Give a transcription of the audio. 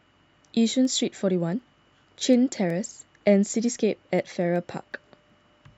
Yishun Street forty one Chin Terrace and Cityscape at Farrer Park